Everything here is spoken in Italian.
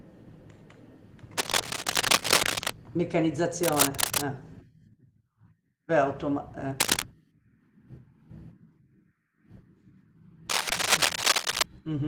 Meccanizzazione, eh. Beh, automa... eh, sì. Mhm.